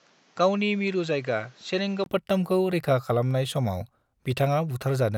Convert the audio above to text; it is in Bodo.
गावनि मिरु जायगा सेरिंगपट्टमखौ रैखा खालामनाय समाव बिथाङा बुथारजादोंमोन।